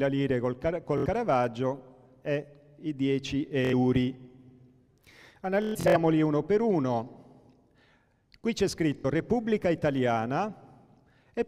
lire col, car- col Caravaggio e i 10 euro. Analizziamoli uno per uno. Qui c'è scritto Repubblica Italiana e